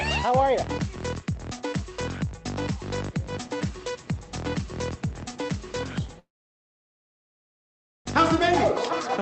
how are you? How's the baby? I